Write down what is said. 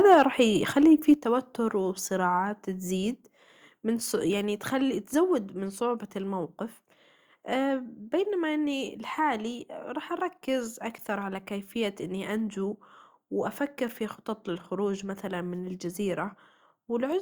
هذا راح يخلي في توتور وصراعات تزيد تزود من صعوبة الموقف ، بينما أني لحالي راح أركز أكثر علي كيفية أني أنچو وأفكر في خطط للخروچ مثلاً من الچزيره ، والعزله